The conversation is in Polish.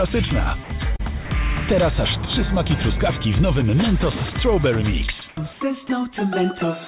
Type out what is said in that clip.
klasyczna. Teraz aż trzy smaki truskawki w nowym Mentos Strawberry Mix.